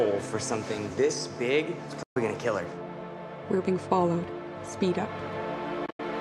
for something this big. It's probably going to kill her. We were being followed. Speed up.